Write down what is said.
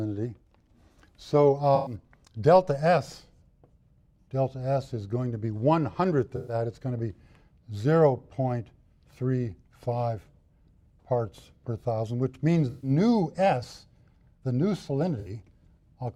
salinity. So um, delta S, delta S is going to be 100th that. It's going to be 0.01 five parts per thousand, which means new S, the new salinity, I'll